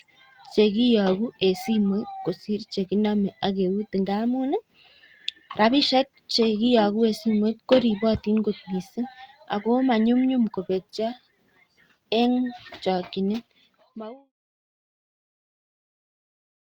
chekiyakuu eng simoit amuu ribatin missing eng simoit